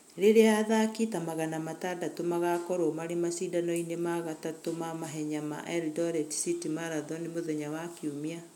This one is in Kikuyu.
Rĩrĩa athaki ta magana matandatũ magaakorũo marĩ macindano-inĩ ma gatatu ma mahenya ma Eldoret city Marathon mũthenya wa Kiumia,